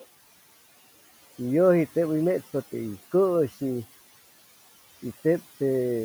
y yuji teb uy metspa tey cushi y tep te